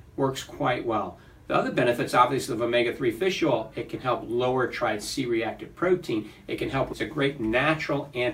Works quite well. The other benefits, obviously, of omega-3 fish oil, it can help lower triglycerides, C-reactive protein. It can help It's a great natural